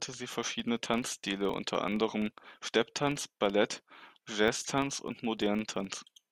sie verschiedene Tanzstile, unter anderem Stepptanz, Ballett, Jazztanz und modernen Tanz.